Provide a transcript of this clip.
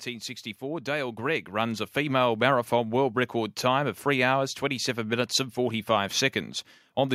1964, Dale Greig runs a female marathon world record time of 3 hours, 27 minutes, and 45 seconds. On